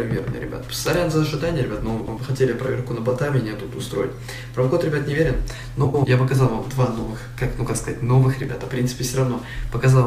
неверный, ребят. Сорян за ожидание, ребят, но вы хотели проверку на ботами, не тут устроить. Промокод, ребят, не верен. но я показал вам два новых, как, ну как сказать, новых, ребята, в принципе, все равно. Показал